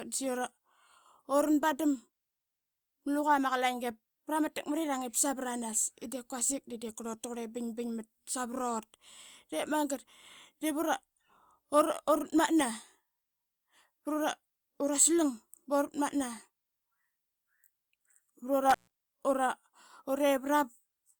da sa qi uranbandam naluaqa ma qalinga vrama takmirang ip savranas i de quasik de diip kurlut taqurle i bing bingmat savrut. Dep magat da divurat matna prura slang. uratmatna vaturevarap